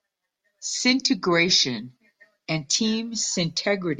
"Syntegration" and "Team Syntegrity"